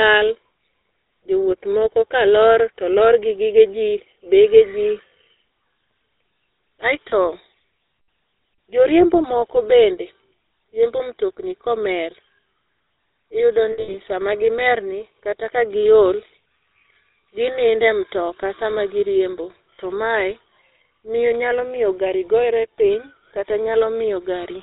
olal, jowuoth moko kalor to lor gi gige ji bege ji, aeto joriembo moko bende riembo mutokni komer, iyudoni sama gimerni, kata kagiol ginido e mtoka sama giriembo tomae mio nyalo miyo gari gore piny kata nyalo miyo gari